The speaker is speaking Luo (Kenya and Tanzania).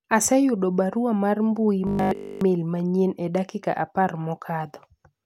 aseyudo barua mar mbui mar email manyien e dakika apar mokadho